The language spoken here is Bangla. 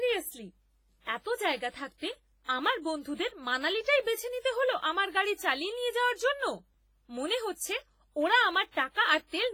সিরিয়াসলি, এতো জায়গা থাকতে আমার বন্ধুদের মানালিটাই বেছে নিতে হল আমার গাড়ি চালিয়ে যাওয়ার জন্য! মনে হচ্ছে ওরা আমার টাকা আর তেল